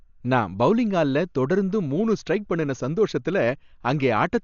நான் பவுலிங் ஆலில தொடர்ந்து மூணு ஸ்ட்ரைக் பண்ணுன சந்தோஷத்துல அங்கே ஆட்டத்த